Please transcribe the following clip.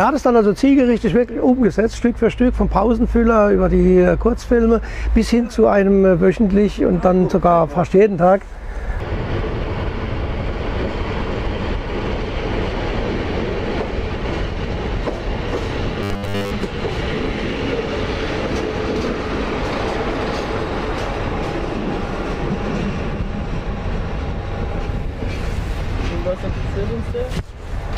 er hat es dann also zielgerichtet wirklich umgesetzt, Stück für Stück, vom Pausenfüller über die äh, Kurzfilme bis hin zu einem äh, wöchentlich und dann sogar fast jeden Tag